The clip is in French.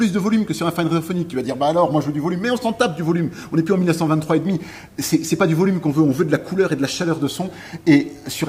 de volume que sur un fine radiophonique. Tu vas dire, bah alors, moi je veux du volume, mais on s'en tape du volume. On n'est plus en 1923 et demi. C'est pas du volume qu'on veut, on veut de la couleur et de la chaleur de son. Et sur